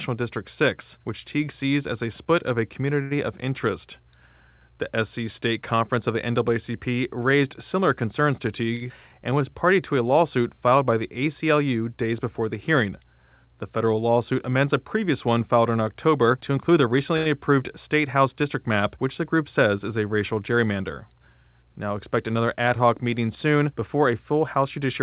District 6, which Teague sees as a split of a community of interest. The SC State Conference of the NAACP raised similar concerns to Teague and was party to a lawsuit filed by the ACLU days before the hearing. The federal lawsuit amends a previous one filed in October to include the recently approved State House District map, which the group says is a racial gerrymander. Now expect another ad hoc meeting soon before a full House Judiciary